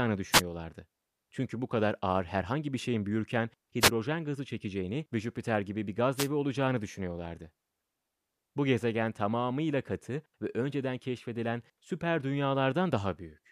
düşünüyorlardı. Çünkü bu kadar ağır herhangi bir şeyin büyürken hidrojen gazı çekeceğini ve Jüpiter gibi bir gaz devi olacağını düşünüyorlardı. Bu gezegen tamamıyla katı ve önceden keşfedilen süper dünyalardan daha büyük.